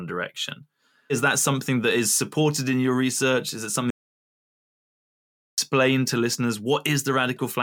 direction. Is that something that is supported in your research? Is it something explain to listeners? What is the radical